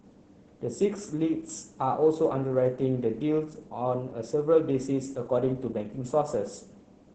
the six leads are also underwriting the deals on a several basis according to banking sources